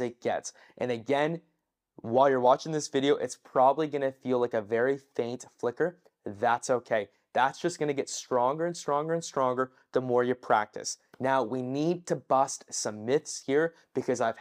it gets. And again, while you're watching this video, it's probably gonna feel like a very faint flicker. That's okay. That's just gonna get stronger and stronger and stronger the more you practice. Now, we need to bust some myths here because I've